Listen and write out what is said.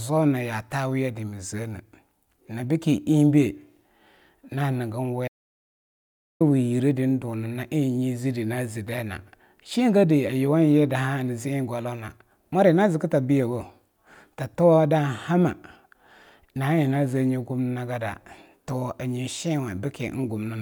na na yaa ta weyadi mii zeaneh nyina beakie eingbe naa niggin wela wii yiredi eing duna na eing nyi ziddi na zee deanah shean gedi a yuwan yire ziddi a gwalona mwari na ziki ta biye woh ta tuwo dan hamma na eing naa zea hanyi gumninagi da tuwoh aa nyi shenwe beakie eing gumnino